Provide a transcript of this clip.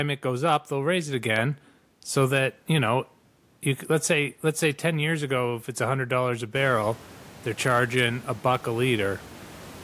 it goes up, they'll raise it again so that, you know, you let's say let's say 10 years ago if it's $100 a barrel, they're charging a buck a liter.